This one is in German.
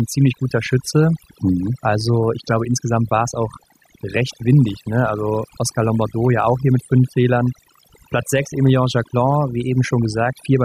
ein ziemlich guter Schütze. Mhm. Also ich glaube, insgesamt war es auch recht windig. Ne? Also Oscar Lombardo ja auch hier mit fünf Fehlern. Platz 6 Emilien Jacquelin, wie eben schon gesagt, vier beim